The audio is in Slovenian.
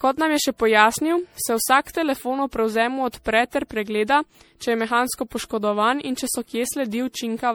Kot nam je še pojasnil, se vsak telefon ob prevzemu odpre ter pregleda, če je mehansko poškodovan in če so kje sledi učinka